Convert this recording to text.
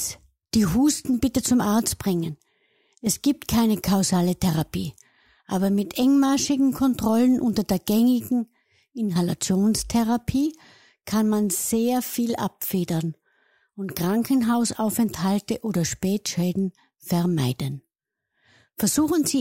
die husten, bitte zum Arzt bringen. Es gibt keine kausale Therapie, aber mit engmaschigen Kontrollen unter der gängigen Inhalationstherapie kann man sehr viel abfedern und Krankenhausaufenthalte oder Spätschäden vermeiden. Versuchen Sie